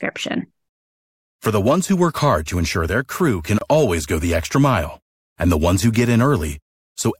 description. For the ones who work hard to ensure their crew can always go the extra mile, and the ones who get in early so